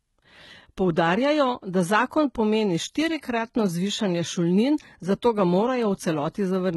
Poudarjajo, da zakon pomeni štirikratno zvišanje šolnin, zato ga morajo v celoti